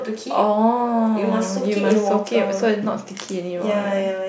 orh you must soak it so its not sticky anymore right